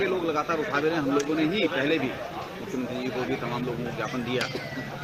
के लोग लगातार उठा दे रहे हैं हम लोगों ने ही पहले भी मुख्यमंत्री जी को भी तमाम लोगों को ज्ञापन दिया